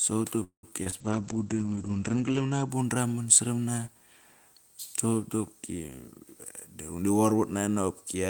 Sopdokias undran galam na ba undraman saram na